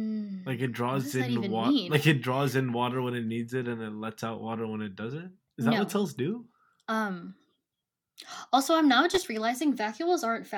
like it draws in water like it draws in water when it needs it and it lets out water when it doesn't? Is that no. what cells do? Um also, I'm now just realizing vacuoles aren't